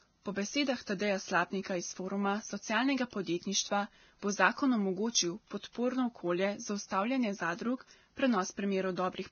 Po besedah Tadeja Slapnika iz Foruma socialnega podjetništva bo zakon omogočil podporno okolje za ustanavljanje zadrug, prenos primerov dobrih